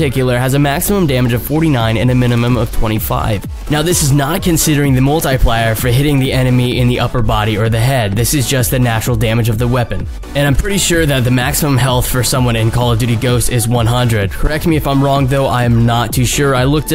particular has a maximum damage of 49 and a minimum of 25. Now this is not considering the multiplier for hitting the enemy in the upper body or the head, this is just the natural damage of the weapon. And I'm pretty sure that the maximum health for someone in Call of Duty Ghosts is 100. Correct me if I'm wrong though, I am not too sure, I looked